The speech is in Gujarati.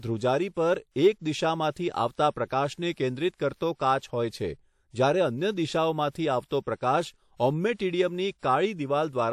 ધ્રુજારી પર એક દિશામાંથી આવતા પ્રકાશને કેન્દ્રિત કરતો કાચ હોય છે, જ્યારે અન્ય દિશાઓમાંથી આવતો પ્રકાશ ઓમમેટિડિયમની કાળી દિવાલ દ્વારા